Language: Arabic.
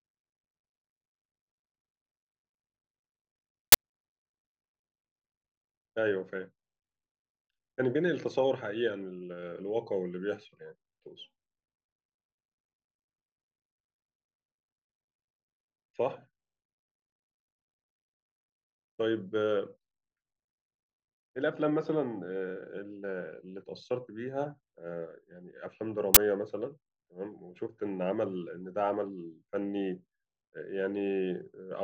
أيوه فاهم كان بينقل تصور حقيقي عن ال- الواقع واللي بيحصل يعني تقصد صح؟ طيب الأفلام مثلا آه، ال- اللي اتأثرت بيها آه، يعني أفلام درامية مثلا تمام وشفت إن عمل إن ده عمل فني آه، يعني آه،